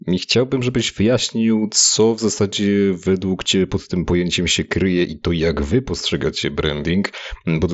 i chciałbym, żebyś wyjaśnił, co w zasadzie według Ciebie pod tym pojęciem się kryje i to jak Wy postrzegacie branding, bo